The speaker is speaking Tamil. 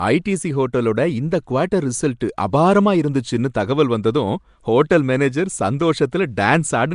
ஐடிசி ஹோட்டலோட இந்த குவாட்டர் ரிசல்ட் அபாரமா இருந்துச்சுன்னு தகவல் வந்ததும் ஹோட்டல் மேனேஜர் சந்தோஷத்துல டான்ஸ்